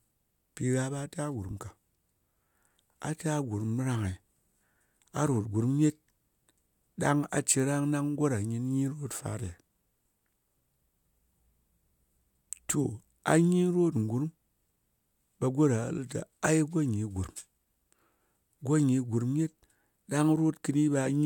Gha ɓa ta gurm ka. A ta gurm range? A ròt gurm nyet, ɗang a cirang ɗang go ɗa nyɨ ni rot fa ɗe? To a nyin rot ngurm, ɓe go ɗa kɨ lɨ tè, aiy go nyi, gùrm. Go nyi gurm nyet, ɗang rot kɨni ɓa